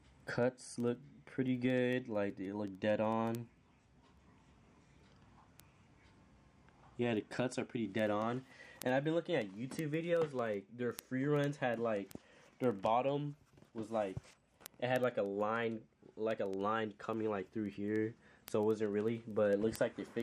cuts look pretty good like they look dead on yeah the cuts are pretty dead on and i've been looking at youtube videos like their free runs had like their bottom was like it had like a line like a line coming like through here so it wasn't really but it looks like they fixed